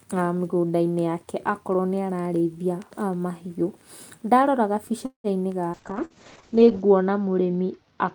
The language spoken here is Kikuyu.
mũgũnda-inĩ wake okorwo nĩ ararĩithia mahiũ. Ndarora gabica-inĩ gaka nĩ nguona mũrĩmi